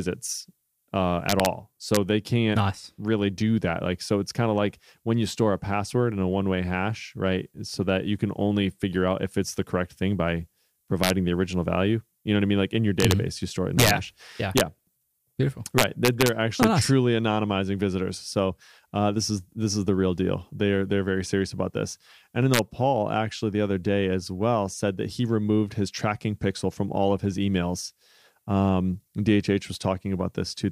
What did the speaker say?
visits uh, at all. So they can't nice. really do that. Like, so it's kind of like when you store a password in a one way hash, right? So that you can only figure out if it's the correct thing by providing the original value. You know what I mean? Like in your mm-hmm. database, mm-hmm. you store it in the yeah. hash. Yeah. Yeah. Beautiful. Right. That they're actually oh, nice. truly anonymizing visitors. So uh, this is this is the real deal. They're they're very serious about this. And I know Paul actually the other day as well said that he removed his tracking pixel from all of his emails. Um, DHH was talking about this too